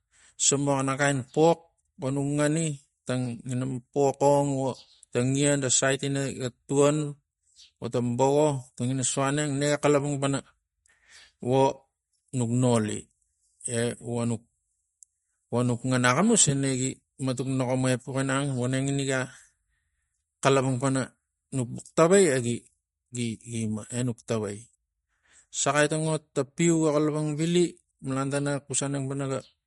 sombuxan kai pox vonuk ngani. Tangina pox ong vo tang ian tang sait ina ga tuan vo tang boko tangina so aneng ne ga xalapang vo nuk noli e vonuk ngan axamus e ne gi matuk naxomo epux ginang voneng ina gi xalapang pana nuk tavai e gi- gi- gi gima e nuk tavai saxai tang ot tang piu ga xalapang vili malantana xus aneng pana ga